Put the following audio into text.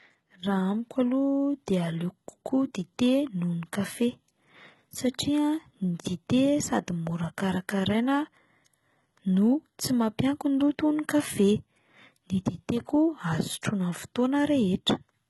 Raha amiko aloha de aleoko kokoa dite noho ny kafe satria ny dite sady mora karakaraina no tsy mampiankin-doha toy ny kafe, ny dite koa azo sotroina amin'ny fotoana rehetra.